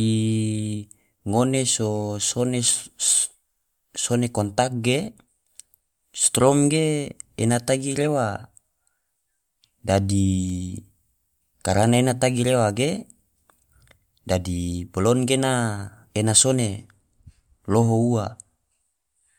ngone so sone kontak ge strom ge ena tagi rewa, dadi karana ena tagi rewa ge dadi balon ge ena sone loho ua.